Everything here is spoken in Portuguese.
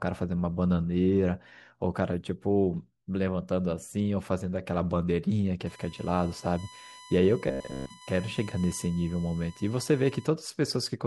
cara fazendo uma bananeira, ou o cara, tipo, levantando assim, ou fazendo aquela bandeirinha que fica de lado, sabe? E aí eu que- quero chegar nesse nível, momento. E você vê que todas as pessoas que